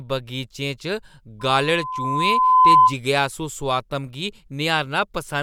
बगीचें च गालढ़-चूहें दे जिज्ञासु सोआतम गी निहारना पसंद